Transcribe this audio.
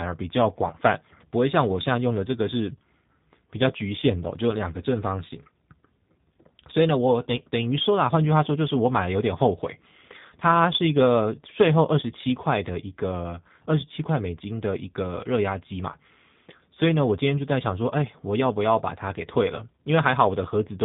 而比较广泛，不会像我现在用的这个是比较局限的，就两个正方形。所以呢，我等等于说啦，换句话说就是我买了有点后悔。它是一个税后二十七块的一个二十七块美金的一个热压机嘛，所以呢，我今天就在想说，哎，我要不要把它给退了？因为还好我的盒子都